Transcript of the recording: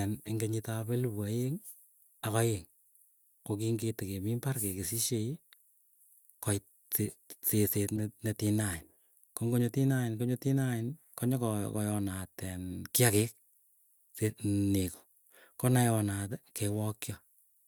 Een kenyitap elipu aeng ak aeng, kokingitekemii imbarr kekesisiei koit seset ne netinine ko ngonyo konyo tinine konyokoyonat en kiagik siit neego. Konayonati kewakyo